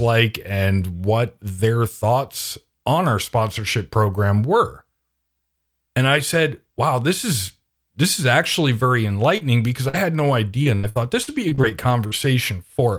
like and what their thoughts on our sponsorship program were. And I said, wow, this is this is actually very enlightening because I had no idea and I thought this would be a great conversation for